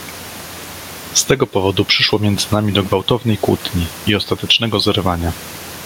"Z tego powodu przyszło między nami do gwałtownej kłótni i ostatecznego zerwania."